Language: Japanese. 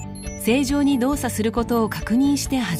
正常に動作することを確認して初